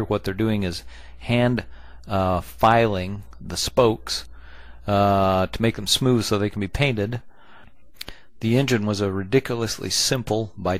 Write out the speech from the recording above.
what they're doing is hand uh, filing the spokes uh, to make them smooth so they can be painted. The engine was a ridiculously simple, by